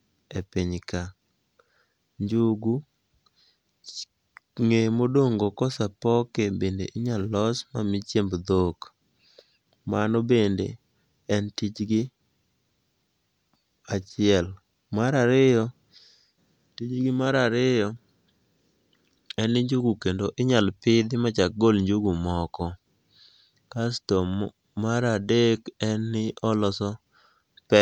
e piny ka. Njugu ng'e modong'go kosepoke bende inyalolos mamii chiemb dhok. Mano bende en tijgi achiel. Mar ariyo, tijgi mar ariyo en njugu kendo inyalopidhi machak gol njugu moko kasto mar adek en ni oloso